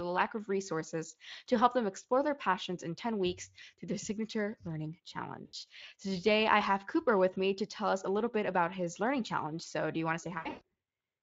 a lack of resources to help them explore their passions in 10 weeks through their signature learning challenge. So today I have Cooper with me to tell us a little bit about his learning challenge. So, do you want to say hi?